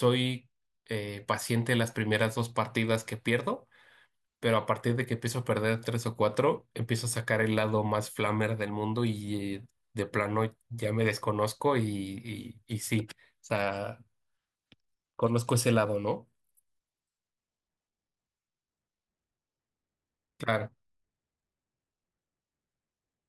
soy eh, paciente en las primeras dos partidas que pierdo pero a partir de que empiezo a perder tres o cuatro, empiezo a sacar el lado más flamer del mundo y eh, de plano ya me desconozco y, y, y sí, o sea, conozco ese lado, ¿no? Claro,